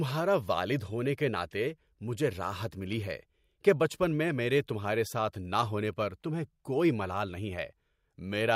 تمہارا والد ہونے کے ناطے، مجھے راحت ملی ہے کہ بچپن میں میرے تمہارے ساتھ نہ ہونے پر تمہیں کوئی ملال نہیں ہے۔ میرا